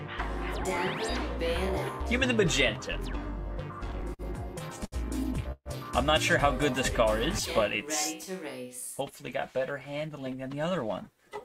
Give me the magenta. I'm not sure how good this car is, but it's hopefully got better handling than the other one.